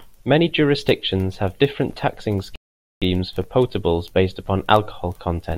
Many jurisdictions have different taxing schemes for potables based upon alcohol content.